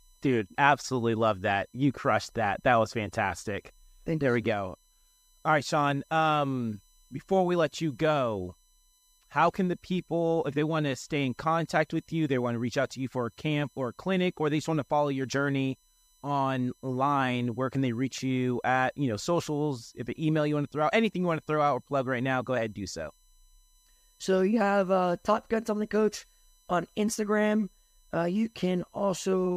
Dude, absolutely love that. You crushed that. That was fantastic. Thank there you. we go. All right, Sean. Um, before we let you go, how can the people, if they want to stay in contact with you, they want to reach out to you for a camp or a clinic, or they just want to follow your journey online, where can they reach you at, you know, socials, if an email you want to throw out, anything you want to throw out or plug right now, go ahead and do so. So you have uh, Top Gun Something Coach on Instagram. Uh, you can also